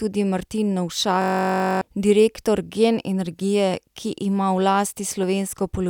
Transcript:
tudi Martin Novšak, direktor Gen Energije, ki ima v lasti slovensko